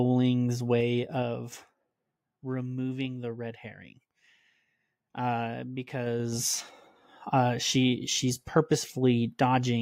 Rowling's way of removing the red herring, uh, because uh, she she's purposefully dodging